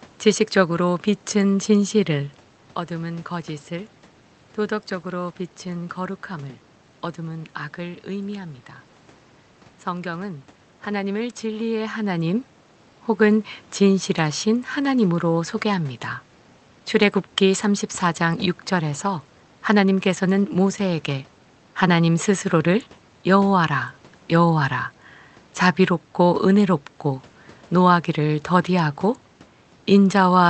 지식적으로 빛은 진실을, 어둠은 거짓을, 도덕적으로 빛은 거룩함을, 어둠은 악을 의미합니다. 성경은 하나님을 진리의 하나님 혹은 진실하신 하나님으로 소개합니다. 출애굽기 34장 6절에서 하나님께서는 모세에게 하나님 스스로를 여호와라 여호와라 자비롭고 은혜롭고 노하기를 더디하고 인자와